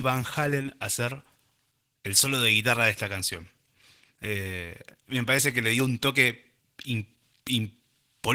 Van Halen a hacer el solo de guitarra de esta canción. Eh, me parece que le dio un toque impoluto.